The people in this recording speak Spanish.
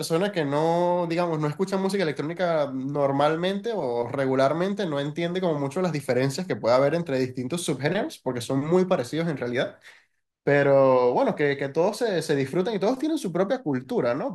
persona que no, digamos, no escucha música electrónica normalmente o regularmente no entiende como mucho las diferencias que puede haber entre distintos subgéneros, porque son muy parecidos en realidad. Pero bueno, que, que todos se, se disfrutan y todos tienen su propia cultura, ¿no?